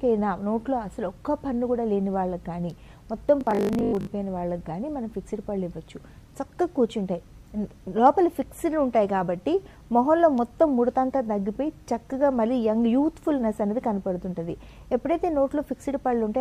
ఎవరికైనా నోట్లో అసలు ఒక్క పన్ను కూడా లేని వాళ్ళకి కానీ మొత్తం పళ్ళన్నీ ఊడిపోయిన వాళ్ళకి కానీ మనం ఫిక్స్డ్ పళ్ళు ఇవ్వచ్చు చక్కగా కూర్చుంటాయి లోపల ఫిక్స్డ్ ఉంటాయి కాబట్టి మొహంలో మొత్తం ముడతంతా తగ్గిపోయి చక్కగా మళ్ళీ యంగ్ యూత్ఫుల్నెస్ అనేది కనపడుతుంటుంది ఎప్పుడైతే నోట్లో ఫిక్స్డ్ పళ్ళు ఉంటాయి